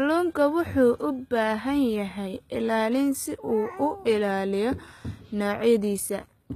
Kalluunku wuxuu u baahan yahay ilaalin si uu u ilaaliyo noocyadiisa.